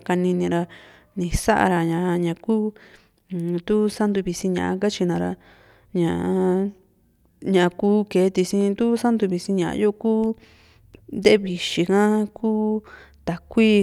ntakanini ra ni sa´ra ña´ku tu santuvissi ña´a katyina ra ña´a ñaku kee tisi tu santuvisi ña´a yo ku ntevixi ka, ku takui